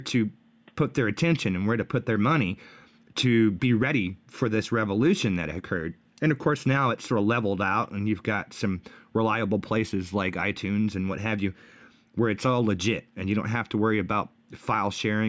to put their attention and where to put their money to be ready for this revolution that occurred. And of course, now it's sort of leveled out, and you've got some reliable places like iTunes and what have you, where it's all legit, and you don't have to worry about file sharing